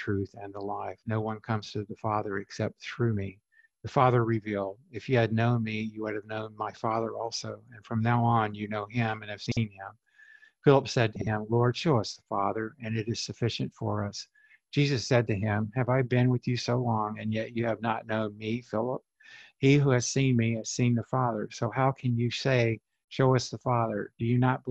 truth, and the life. No one comes to the Father except through me. The Father revealed, If you had known me, you would have known my Father also. And from now on, you know him and have seen him. Philip said to him, Lord, show us the Father, and it is sufficient for us. Jesus said to him, Have I been with you so long, and yet you have not known me, Philip? He who has seen me has seen the Father. So how can you say, Show us the Father? Do you not